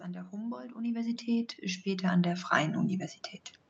an der Humboldt-Universität, später an der Freien Universität.